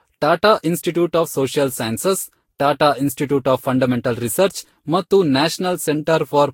Tata institute of social sciences, Tata institute of fundamental research ಮತ್ತು national centre for